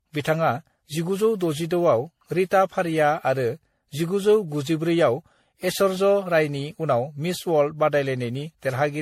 बिथाङा 1966 आव रीता फारिया आरो 1994 आव ऐश्वर्या रायनि उनाव मिस वर्ल्ड बादायलायनायनि देरहागिरि